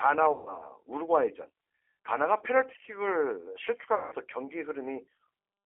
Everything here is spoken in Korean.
가나와 우루과이전. 가나가 페널티킥을 실축하면서 경기 흐름이